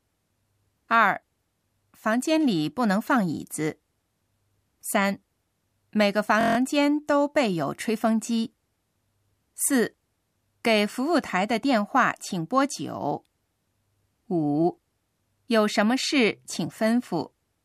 二，房间里不能放椅子；三，每个房间都备有吹风机；四，给服务台的电话请拨九；五，有什么事请吩咐；